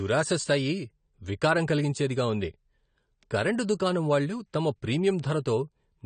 దురాశ స్థాయి వికారం కలిగించేదిగా ఉంది! కరెంటు దుకాణం వాళ్ళు తమ ప్రీమియం ధరతో